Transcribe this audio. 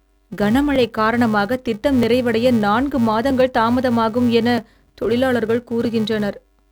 கனமழை காரணமாக திட்டம் நிறைவடைய நான்கு மாதங்கள் தாமதமாகும் என தொழிலாளர்கள் கூறுகின்றனர்.